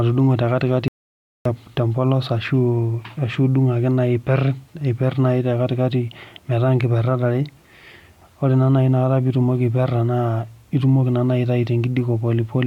atudung'o te kati kati te mbolos, ashu idung' naai aiperr, aiperr ake te kati kati metaa inkiperrat are, ore naai piitumomi aiperra naai itumoki naa naai aitai tenkijiko pole pole